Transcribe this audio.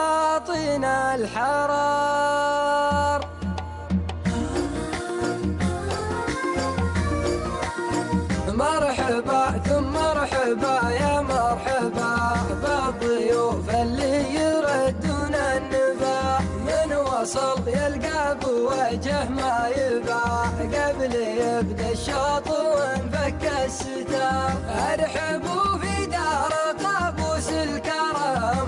السلاطين الحرار وصل يلقى بوجه ما يباع قبل يبدا الشاط وانفك الستار ارحبوا في دار قابوس الكرم